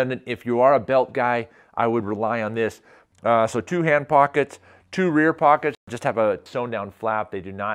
If you are a belt guy, I would rely on this. Uh, so two hand pockets, two rear pockets, just have a sewn down flap. They do not